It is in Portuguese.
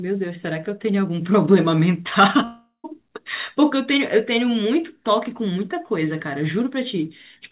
meu Deus, será que eu tenho algum problema mental? Porque eu tenho, eu tenho muito toque com muita coisa, cara. Juro pra ti. Tipo